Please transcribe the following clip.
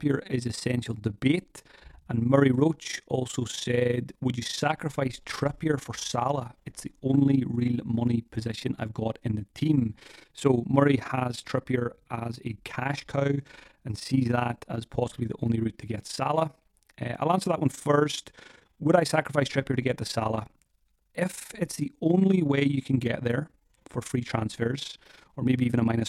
is essential debate. And Murray Roach also said, Would you sacrifice Trippier for Salah? It's the only real money position I've got in the team. So Murray has Trippier as a cash cow and sees that as possibly the only route to get Salah. Uh, I'll answer that one first. Would I sacrifice Trippier to get the Salah? If it's the only way you can get there, for free transfers or maybe even a minus